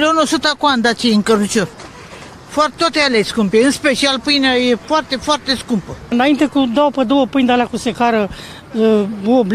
acum am dat cei în cărucior. Foarte, toate ale scumpe, în special pâinea e foarte, foarte scumpă. Înainte cu dau pe două pâini de alea cu secară 8 uh,